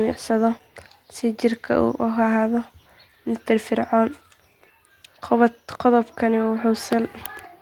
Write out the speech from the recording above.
jimicsado si jirka u ahaado firfircoon qodobkani wuxuu